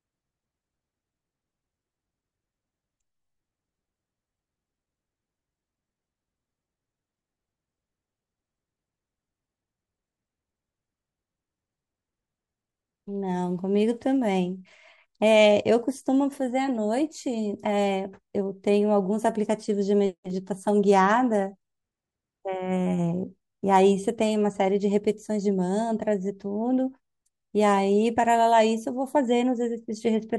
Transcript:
Não, comigo também. É, eu costumo fazer à noite, é, eu tenho alguns aplicativos de meditação guiada, é, e aí você tem uma série de repetições de mantras e tudo, e aí, paralelo a isso, eu vou fazendo os exercícios de